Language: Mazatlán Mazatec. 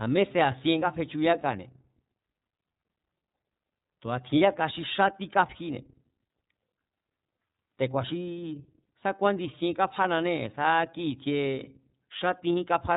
a̱mé sea̱ sien nga fechu yákane̱, tu̱a tjin yaka xi xatí káfíne̱, te̱kua̱ xi sá ku̱a̱nchisien káfánanee̱ sá kíi̱tsie xatíjín kafána